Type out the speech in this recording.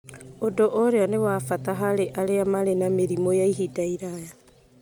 ũndũ ũrĩa nĩ wa bata harĩ arĩa marĩ na mĩrimũ ya ihinda iraya.